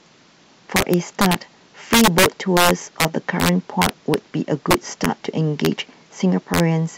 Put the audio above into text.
for a start free boat tours of the current port could be a good start to engage Singaporeans